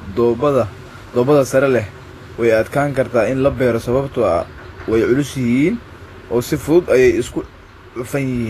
dhoobada sare leh way adkaan kartaa in la beero sababtoo ah way culus yihiin oo si fudud ayay isu cufan yihiin.